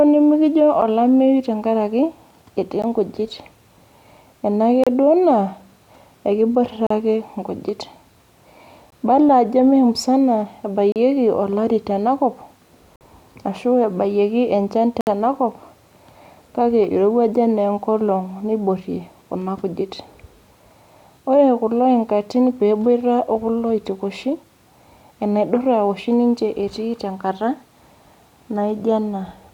nimikijo olameyu amu etii nkujit enaake duo naa eboriata eibala Ajo mee musana ebayieki olarin tenakop ashu ebayiekie enjan tenakop kake eirowuaja naa enkolog niborie Kuna kujit ore kulo enkatii pee eboita okulie oitikoshi enaidura oshi ninche etii tenkata niajio ena